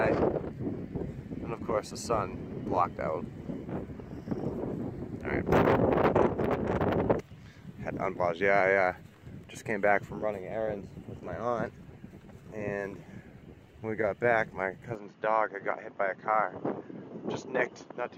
And of course the sun blocked out. Alright. Had to unpause. Yeah, yeah. Just came back from running errands with my aunt. And when we got back, my cousin's dog had got hit by a car. Just nicked. Not too